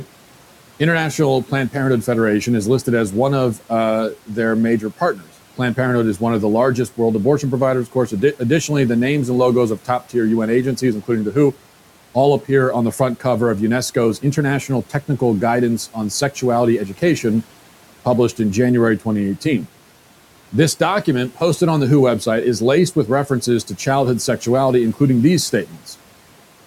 International Planned Parenthood Federation is listed as one of uh, their major partners. Planned Parenthood is one of the largest world abortion providers, of course. additionally, the names and logos of top tier UN agencies, including the WHO, all appear on the front cover of UNESCO's International Technical Guidance on Sexuality Education, published in January 2018. This document, posted on the WHO website, is laced with references to childhood sexuality, including these statements